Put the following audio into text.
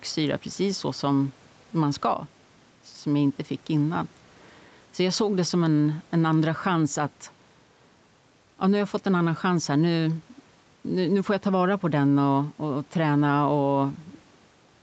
mjölksyra precis så som man ska. Som jag inte fick innan. Så jag såg det som en, en andra chans att ja, nu har jag fått en annan chans här. Nu, nu, nu får jag ta vara på den och, och, och, träna och,